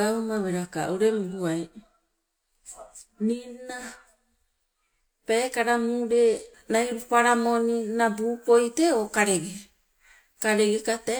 gauma welaka uleng buai. Ninna peekala muule nai lupalamo ninna buu koi tee o kalenge, kalengeka tee